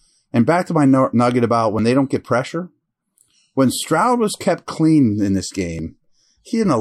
And back to my nugget about when they don't get pressure. When Stroud was kept clean in this game, he had an